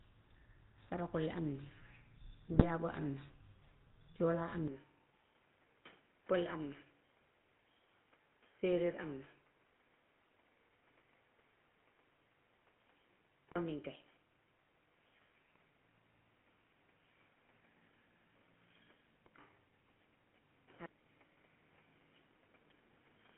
saraxulle am na, njaago am na, joolaa am na, pël am na, séeréer am na, ñoominke.